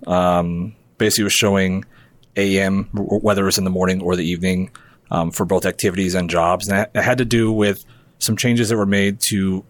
Um, basically, was showing a.m. whether it's in the morning or the evening um, for both activities and jobs, and that had to do with some changes that were made to